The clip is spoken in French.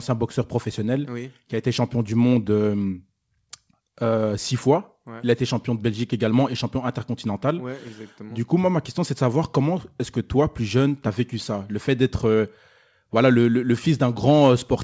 ancien boxeur professionnel qui a été champion du monde six fois. Il a été champion de Belgique également et champion intercontinental. du coup, moi, ma question, c'est de savoir comment est-ce que toi, plus jeune, t'as vécu ça Le fait d'être voilà, le fils d'un grand